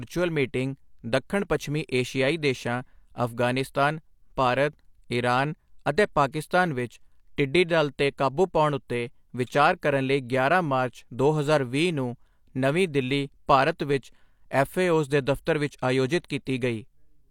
Virtual meeting ਦੱਖਣ ਪੱਛਮੀ ਏਸ਼ੀਆਈ ਦੇਸ਼ਾਂ ਅਫ਼ਗ਼ਾਨਿਸਤਾਨ, ਭਾਰਤ, ਇਰਾਨ ਅਤੇ ਪਾਕਿਸਤਾਨ ਵਿੱਚ ਟਿੱਡੀਦਲ ਤੇ ਕਾਬੂ ਪਾਉਣ ਉੱਤੇ ਵਿਚਾਰ ਕਰਨ ਲਈ ਗਿਆਰਾਂ ਮਾਰਚ, ਦੋ ਹਜ਼ਾਰ ਵੀਹ ਨੂੰ ਨਵੀਂ ਦਿੱਲੀ, ਭਾਰਤ ਵਿੱਚ ਐੱਫਏਓਜ਼ ਦੇ ਦਫ਼ਤਰ ਵਿੱਚ ਆਯੋਜਿਤ ਕੀਤੀ ਗਈ।